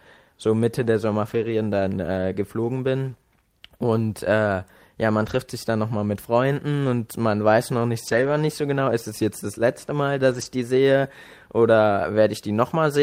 so Mitte der Sommerferien dann äh, geflogen bin. Und äh, ja, man trifft sich dann nochmal mit Freunden und man weiß noch nicht selber nicht so genau, ist es jetzt das letzte Mal, dass ich die sehe oder werde ich die nochmal